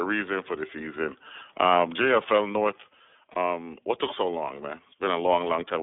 reason for the season. Um, JFL North. Um, what took so long, man? It's been a long, long time.